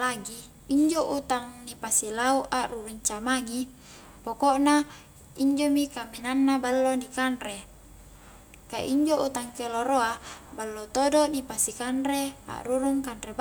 apalagi, injo utang ni pasi lau' rurung camangi pokokna injo mi kaminang na ballo dikanre ka injo utang keloroa ballo todo ni pasi kanre a'rurung kanre